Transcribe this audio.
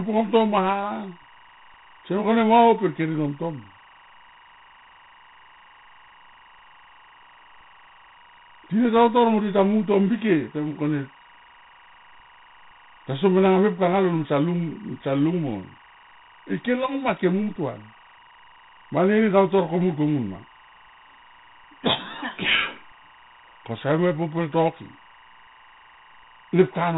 po ngom tom ma hana na, sene mung kone mo ho pe ke ngom tom ma. Tina ta utor mori tar mun to bike ta mung kone taso menenga mepka nga lon nsalung mon, ike long ma ike muntuan mani ni ta utor komun komun ma ko seme po pelto ke mepka